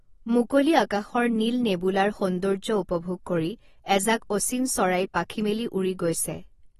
মুকলি আকাশৰ নীল নেবুলাৰ সৌন্দৰ্য্য উপভোগ কৰি এজাক অচিন চৰাই পাখি মেলি উৰি গৈছে